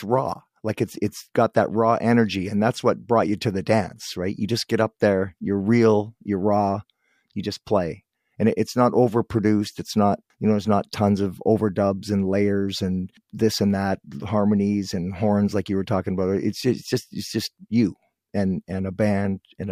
raw like it's it's got that raw energy and that's what brought you to the dance right you just get up there you're real you're raw you just play and it, it's not overproduced it's not you know there's not tons of overdubs and layers and this and that harmonies and horns like you were talking about it's just, it's just it's just you and and a band and